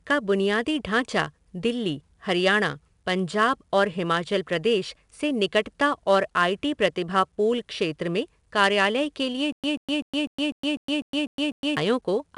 का बुनियादी ढांचा दिल्ली, हरियाणा, पंजाब और हिमाचल प्रदेश से निकटता और आई टी प्रतिभा पूल क्षेत्र में कार्यालय के लिए व्यवसायों को